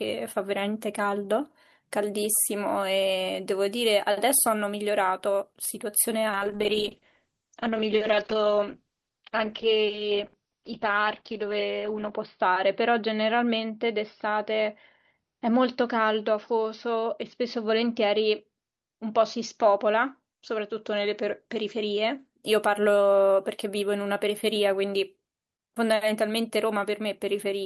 perché fa veramente caldo, caldissimo e devo dire adesso hanno migliorato situazione alberi, hanno migliorato anche i parchi dove uno può stare, però generalmente d'estate... È molto caldo, afoso e spesso e volentieri un po' si spopola, soprattutto nelle per- periferie. Io parlo perché vivo in una periferia, quindi fondamentalmente Roma per me è periferia.